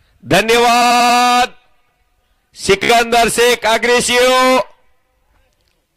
धन्यवाद सिकंदर शेख आग्रेसिओ